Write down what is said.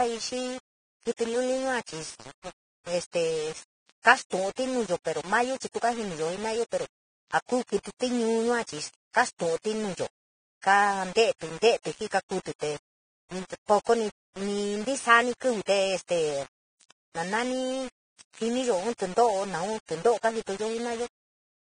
xii kítí lulia yua chii este kastu'untí nuuyoo pero mayo chii tuu, tuu kajiniyo jenayo pero jakuu kítí tiñuu yua chii kastu'utí nuyoo, kante'etí, nte'etí jikakuutí tee ntisaani kiu te ste na nani jiniyo inn tínto'o naun tínto'o kajitoyo jena'ayoo.